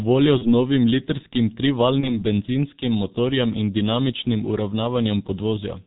voljo z novim litrskim trivaljnim bencinskim motorjem in dinamičnim uravnavanjem podvozja.